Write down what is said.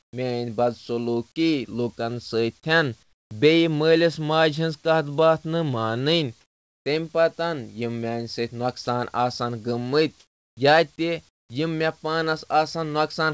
میٲنۍ بدسلوکی کٔر مٲلِس ماجہِ ہٕنٛدٮ۪ن حُکمن ہٕنٛز نافرمانی تہٕ تِم سٲری چیز ادا یِم مےٚ نۄقصان